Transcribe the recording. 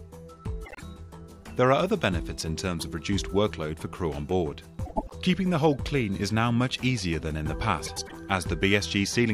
There are other benefits in terms of reduced workload for crew on board. Keeping the hold clean is now much easier than in the past, as the BSG sealing